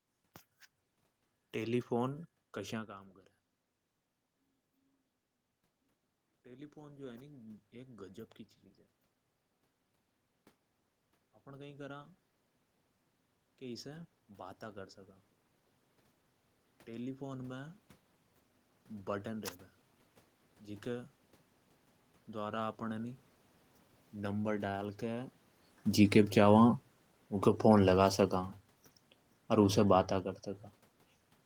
टेलीफोन कसा काम करे। टेलीफोन जो है नी एक गजब की चिज है। इसे अपण बाता कर सका टेलीफोन मे बटन रेवे। जिनसे नंबर डाल के कोई के भी फोन लगा सका।